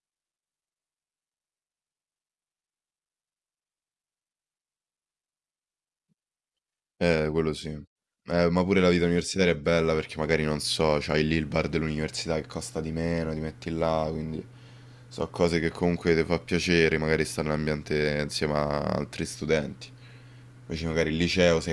Eh, quello sì. Eh, ma pure la vita universitaria è bella perché magari non so, c'hai lì il bar dell'università che costa di meno, ti metti là, quindi so cose che comunque ti fa piacere, magari stare in un ambiente insieme a altri studenti. Invece magari il liceo sei